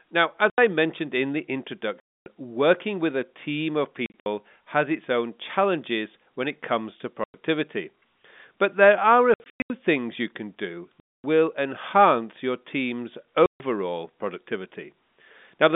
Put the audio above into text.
Now, as I mentioned in the introduction, working with a team of people has its own challenges when it comes to productivity. But there are a few things you can do will enhance your team's overall productivity. Now, the